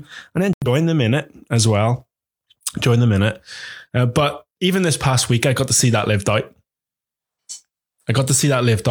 and then join them in it as well. Join them in it. Uh, but even this past week, I got to see that lived out. I got to see that lived